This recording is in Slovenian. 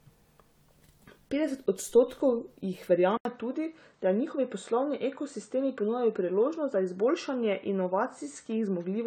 Petdeset odstotkov jih verjame tudi, da njihovi poslovni ekosistemi ponujajo priložnost za izboljšanje inovacijskih zmogljivosti